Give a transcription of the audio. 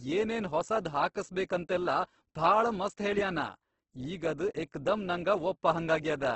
ಏನೇನ್ ಹೊಸಾದ್ ಹಾಕಸ್ಬೇಕಂತೆಲ್ಲಾ ಭಾಳ ಮಸ್ತ್ ಹೇಳ್ಯಾನ. ಈಗ್ ಅದ್ ಏಕ್ದಂ ನಂಗ ಒಪ್ಪಹಂಗಾಗ್ಯಾದ.